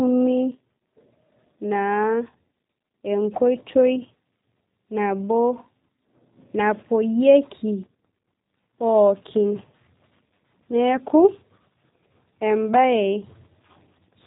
netumi na enkoitoi nabo napoyieki pooki neaku embae